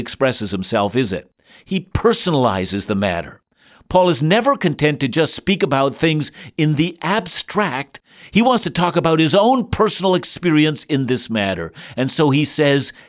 expresses himself, is it? He personalizes the matter. Paul is never content to just speak about things in the abstract. He wants to talk about his own personal experience in this matter. And so he says,